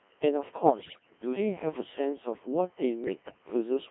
and of course do they have A sense of what they make versus